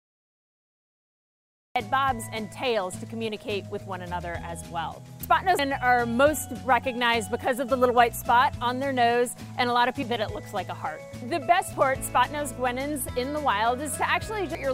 head bobs and tails to communicate with one another as well. Spot-nosed guenon are most recognized because of the little white spot on their nose, and a lot of that it looks like a heart. The best support Spotnose Guenons in the wild is to actually just your